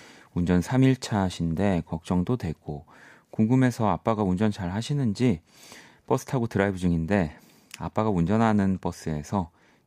운전 3일차신데 걱정도 되고, 궁금해서 아빠가 운전 잘 하시는지 버스 타고 드라이브 중인데, 아빠가 운전하는 버스에서